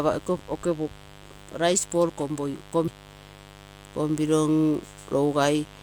rice ball kompegui. Kompegugui,